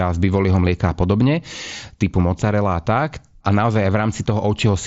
z bývolého mlieka a podobne, typu mozzarella a tak a naozaj v rámci toho ovčieho